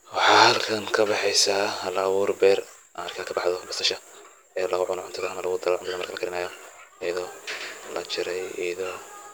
Waxa xalkan kabeheysa hal abuur beer an arka kabaxdo basasha ee lagucuno cuntada ama lagudaro cuntada marki lakarinayo, ayado lajare iyo ayado